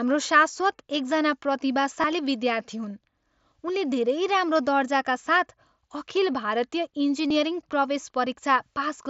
हाम्रो शाश्वत एकजना प्रतिभाशाली विद्यार्थी हुन्! उनले धेरै राम्रो दर्जाका साथ अखिल भारतीय इन्जिनियरिङ प्रवेश परीक्षा पास